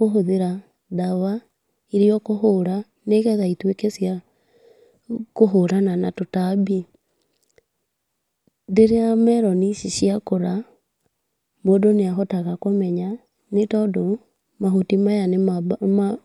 ũkũhũthĩra ndawa iria ũkũhũra nĩgetha cituĩke cia kũhũrana na tũtambi. Rĩrĩa meroni ici ciakũra mũndũ nĩahotaga kũmenya nĩ tondũ